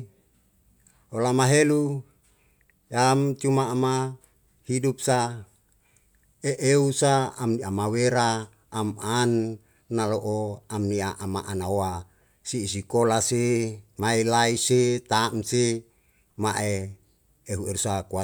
olama helu yam cuma ama hidup sa e eu sa am ni ama wera am an na lo'o am nia ama ana' wa si isikola si mae lae se tam se ma'e ehu eru sa